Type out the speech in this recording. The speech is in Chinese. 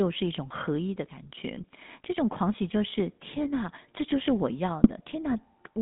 是一种合一的感觉。这种狂喜就是：天哪，这就是我要的！天哪，我